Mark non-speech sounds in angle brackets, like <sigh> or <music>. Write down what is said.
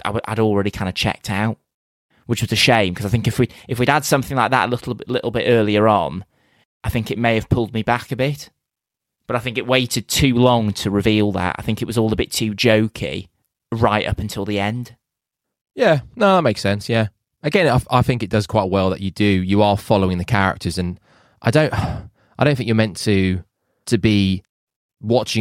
I, I'd already kind of checked out, which was a shame because I think if we if we'd had something like that a little bit, little bit earlier on, I think it may have pulled me back a bit. But I think it waited too long to reveal that. I think it was all a bit too jokey right up until the end. Yeah, no, that makes sense. Yeah, again, I, I think it does quite well that you do. You are following the characters, and I don't, <sighs> I don't think you're meant to to be watching